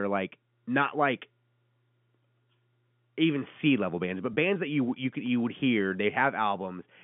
are like not like even C level bands, but bands that you you could you would hear, they have albums,